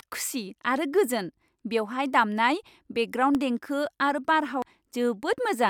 खुसि आरो गोजोन, बेवहाय दामनाय बेकग्राउन्ड देंखो आरो बारहावाया जोबोद मोजां!